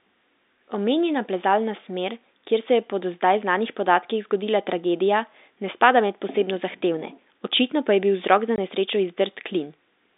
Omenjena plezalna smer, kjer se je po do zdaj znanih podatkih zgodila tragedija, ne spada med posebno zahtevne, očitno pa je bil vzrok za nesrečo izdrt klin.